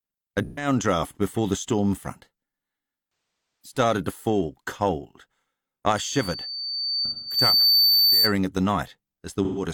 A downdraft before the storm front. The started to fall cold. I shivered up, staring at the night as the water